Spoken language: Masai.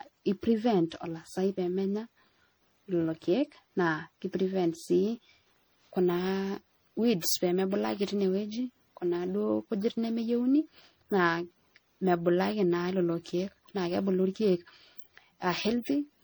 alasai lelo kiek naa keibooyo weeds peemebulaki amu kebuli ilkiek aa biyot